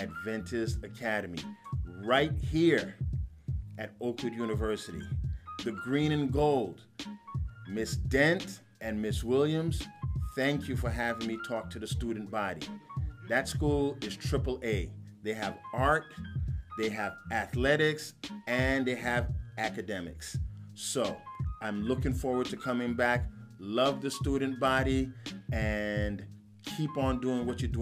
Adventist Academy, right here at Oakwood University. The green and gold, Miss Dent and Miss Williams, thank you for having me talk to the student body. That school is triple A. They have art, they have athletics, and they have academics. So, I'm looking forward to coming back. Love the student body and keep on doing what you're doing